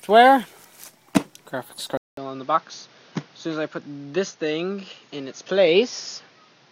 software. Graphics card still in the box. As soon as I put this thing in its place,